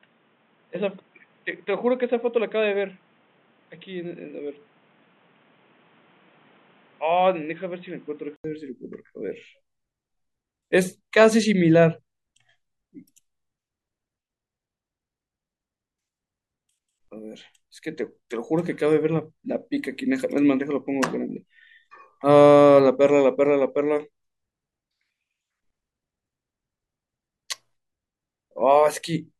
Esa, fo- te, te juro que esa foto la acabo de ver. Aquí, en- en- a ver. Oh, deja ver si la encuentro, deja ver si la encuentro. A ver. Es casi similar. A ver. Es que te, te lo juro que acabo de ver la, la pica aquí. Deja, es más, déjalo pongo grande. Ah, la perla, la perla, la perla. Oh, es que.